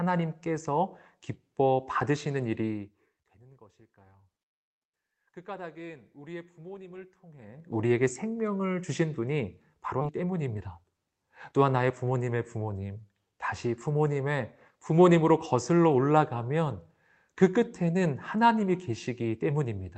하나님께서 기뻐 받으시는 일이 되는 것일까요? 그 까닭은 우리의 부모님을 통해 우리에게 생명을 주신 분이 바로 때문입니다. 또한 나의 부모님의 부모님, 다시 부모님의 부모님으로 거슬러 올라가면 그 끝에는 하나님이 계시기 때문입니다.